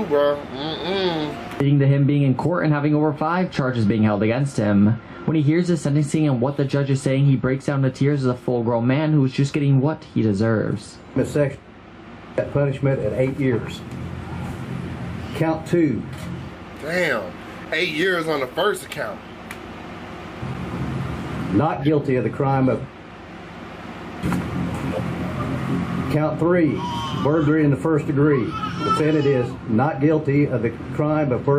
bro. Mm-mm. Leading to him being in court and having over five charges being held against him. When he hears the sentencing and what the judge is saying, he breaks down to tears as a full-grown man who is just getting what he deserves. Section that punishment at eight years. Count two. Damn, eight years on the first account. Not guilty of the crime of. Count three burglary in the first degree. Defendant is not guilty of the crime of